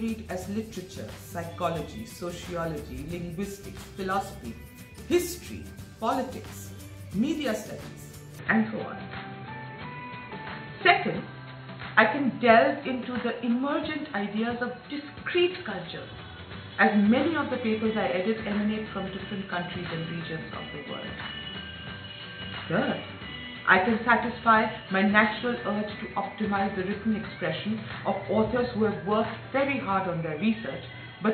as literature, psychology, sociology, linguistics, philosophy, history, politics, media studies, and so on. Second, I can delve into the emergent ideas of discrete cultures, as many of the papers I edit emanate from different countries and regions of the world. Third, I can satisfy my natural urge to optimize the written expression of authors who have worked very hard on their research, but